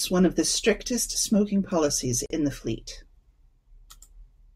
one of the strictest smoking policies in the fleet.